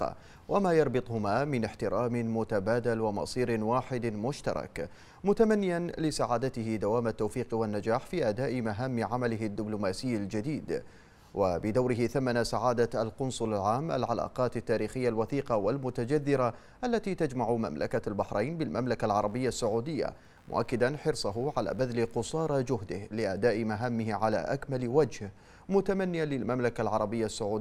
وما يربطهما من احترام متبادل ومصير واحد مشترك متمنيا لسعادته دوام التوفيق والنجاح في أداء مهام عمله الدبلوماسي الجديد وبدوره ثمن سعادة القنصل العام العلاقات التاريخية الوثيقة والمتجذرة التي تجمع مملكة البحرين بالمملكة العربية السعودية مؤكدا حرصه على بذل قصارى جهده لأداء مهامه على أكمل وجه متمنيا للمملكة العربية السعودية